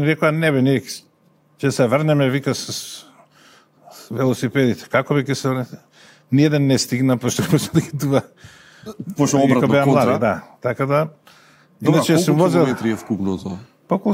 рекоа не бе ние ќе се врнеме вика с велосипедите. Како би ќе се врнете? Ниједен не стигна, пошто почна да ги дува. Пошто обратно контра. Да, така да. Добра, Иначе се возел... километри е вкупно тоа? Па околу